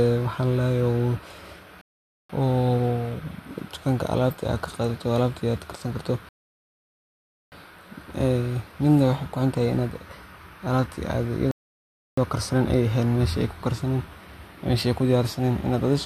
oo alabta an karsani karo ,midna waxey kuhuntahay iney alabti ay karsanen ,meshi ay kudiyar sanen inaad adhi